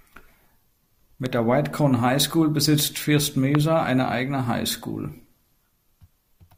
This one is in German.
Mit der "White Cone High School" besitzt First Mesa eine eigene High School.